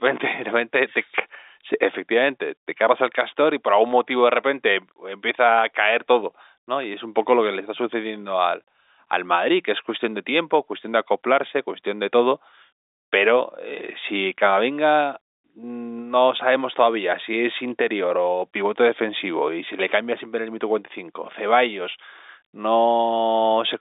repente, de efectivamente, te cargas al castor y por algún motivo de repente empieza a caer todo, ¿no? Y es un poco lo que le está sucediendo al, al Madrid, que es cuestión de tiempo, cuestión de acoplarse, cuestión de todo, pero eh, si Camavinga mm, no sabemos todavía si es interior o pivote defensivo y si le cambia siempre el mito 45, Ceballos no se